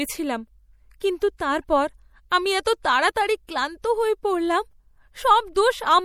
ভেবেছিলাম, কিন্তু তারপর আমি এত তাড়াতাড়ি ক্লান্ত হয়ে পড়লাম! সব দোষ